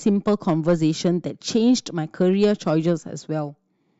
simple conversation that changed my career choices as well